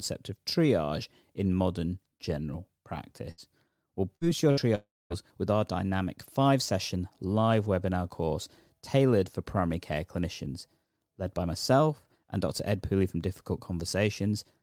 concept of triage in modern general practice? We'll boost your triage with our dynamic five session live webinar course tailored for primary care clinicians. Led by myself and Dr. Ed Pooley from Difficult Conversations,